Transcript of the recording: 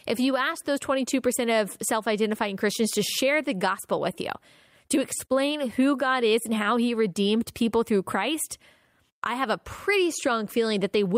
If you asked those 22% of self identifying Christians to share the gospel with you, to explain who God is and how he redeemed people through Christ, I have a pretty strong feeling that they would